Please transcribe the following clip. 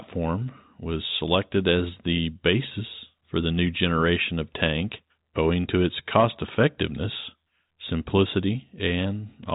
platform was selected as the basis for the new generation of tank owing to its cost effectiveness, simplicity, and